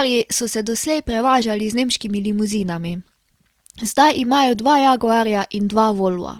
so se doslej prevažali z nemškimi limuzinami, zdaj imajo dva jaguarja in dva volva.